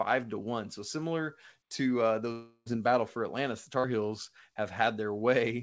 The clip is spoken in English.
five to one. So similar to uh, those in battle for Atlantis, the Tar Heels have had their way